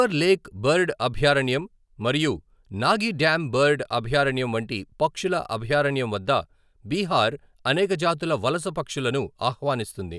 Lake bird అభయారణ్యం మరియు Nagi dam bird అభయారణ్యం వంటి పక్షుల అభయారణ్యం వద్ద బీహార్ అనేక జాతుల వలస పక్షులను ఆహ్వానిస్తుంది.